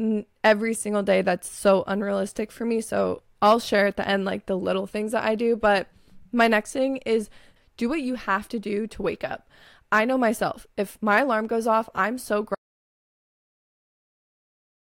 every single day that's so unrealistic for me. So I'll share at the end like the little things that I do. But my next thing is do what you have to do to wake up. I know myself. If my alarm goes off, I'm so groggy alarm.